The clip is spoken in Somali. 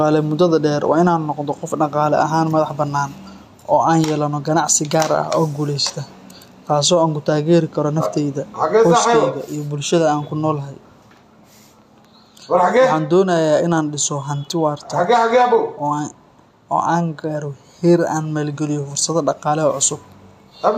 dhaqaale muddada dheer waa in aan noqdo qof dhaqaale ahaan madax-bannaan, oo aan yeelano ganacsi gaar ah oo guuleysta, kaas oo aan ku taageeri karo naftayda, qoyskeyga, iyo bulshada aan ku noolahay. Waxaan doonayaa in aan dhiso hanti waarta oo aan gaadho heer aan ku maalgeliyo fursado dhaqaale oo cusub,